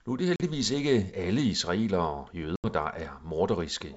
Nu er det heldigvis ikke alle israelere og jøder, der er morderiske